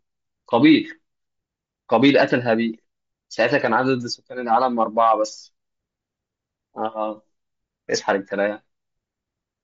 قابيل قابيل قتل هابيل ساعتها كان عدد سكان العالم أربعة بس آه اصحى للكلام